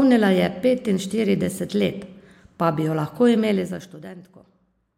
Dopolnila je petinštirideset let, pa bi jo lahko imeli za študentko.